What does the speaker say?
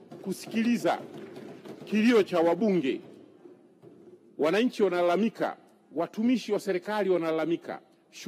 kusikiliza kilio cha wabunge. Wananchi wanalalamika, watumishi wa serikali wanalalamika,